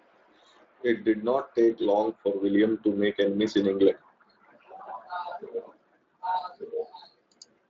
It did not take long for William to make enemies in England.